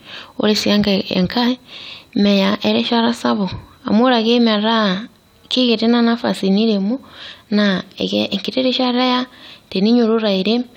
Ore si enkae, meya erishata sapuk, amu ore metaa kekitu ina nafasi niremo, na ekeya enkiti rishata eya teninyototo airem,